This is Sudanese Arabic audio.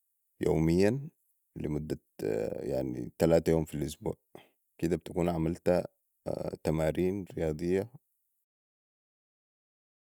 يوميا لمده تلاته يوم الاسبوع وكده بتكون عملت تمارين رياضية